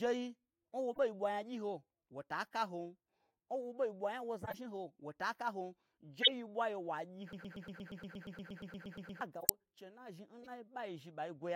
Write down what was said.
jei nwo ɓei ɓwa nyagyi nho wota ka n hom nwobei ɓwanya nwo zhna shni n ho wota ka n hom jei ɓwaye wagyiho lagawo chenu nazhni nnaiye ɓai zhi ɓai gwo